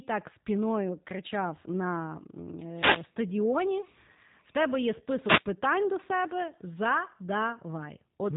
так спіною кричав на е, стадіоні? В тебе є список питань до себе, задавай.